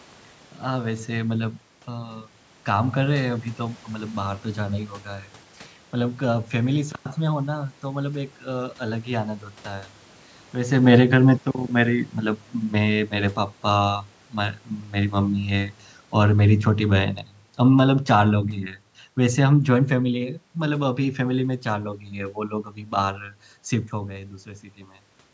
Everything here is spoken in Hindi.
हाँ, वैसे मतलब अ, काम कर रहे हैं अभी तो मतलब बाहर तो जाना ही होगा है मतलब फैमिली साथ में हो ना तो मतलब एक अ, अलग ही आनंद होता है वैसे मेरे घर में तो मेरी मतलब मैं मेरे पापा म- मेरी मम्मी है और मेरी छोटी बहन है हम मतलब चार लोग ही है वैसे हम जॉइंट फैमिली है मतलब अभी फैमिली में चार लोग ही है वो लोग अभी बाहर शिफ्ट हो गए दूसरे सिटी में